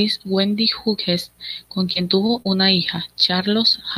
Wendy Hughes con quien tuvo una hija, Charlotte